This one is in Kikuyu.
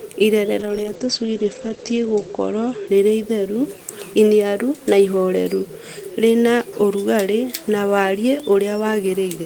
Irerero rĩa tũcui rĩbatiĩ gũkoragwo rĩrĩ itheru, iniaru na ihoreru rĩna ũrugarĩ na wariĩ ũrĩa wagĩrĩire.